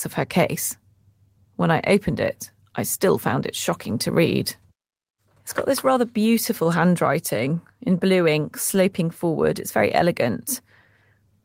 of her case, when I opened it, I still found it shocking to read. It's got this rather beautiful handwriting in blue ink, sloping forward. It's very elegant.